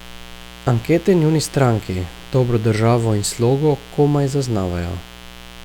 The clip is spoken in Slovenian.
Ankete njuni stranki, Dobro državo in Slogo, komaj zaznavajo.